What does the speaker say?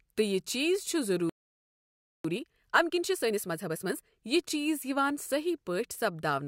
تہٕ یہِ چیٖز چھُ ضروٗری اَمہِ کِنۍ چھ سٲنِس مَذہبس منٛز یہِ چیٖز یِوان صحیح پٲٹھۍ سَپداونہٕ۔